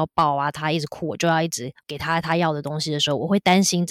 抱啊，他一直哭，我就要一直给他他要的东西的时候，我会担心真的